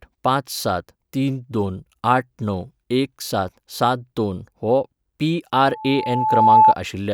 पांच सात तीन दोन आठ णव एक सात सात दोन हो पी.आर.ए.एन. क्रमांक आशिल्ल्या